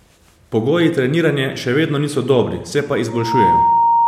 Pogoji treniranja še vedno niso dobri, se pa izboljšujejo.